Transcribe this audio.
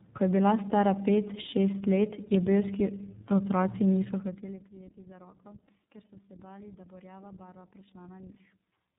Ko je bila stara pet, šest let, je belski otroci niso hoteli prijeti za roko, ker so se bali, da bo rjava barva prešla na njih.